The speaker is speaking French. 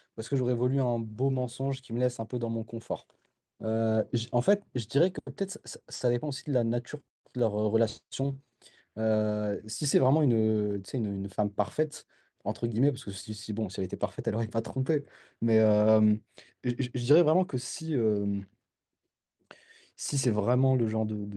ou est-ce que j'aurais voulu un beau mensonge qui me laisse un peu dans mon confort? Euh, j- en fait, je dirais que peut-être ça, ça dépend aussi de la nature de leur euh, relation euh, si c'est vraiment une, tu sais, une, une femme parfaite, entre guillemets, parce que si, si, bon, si elle était parfaite, elle n'aurait pas trompé. Mais euh, je je- je dirais vraiment que si, euh, si c'est vraiment le genre de, de-